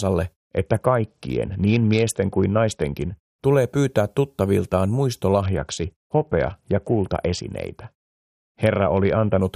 kansalle, että kaikkien, niin miesten kuin naistenkin, tulee pyytää tuttaviltaan muistolahjaksi hopea- ja kultaesineitä. Herra oli antanut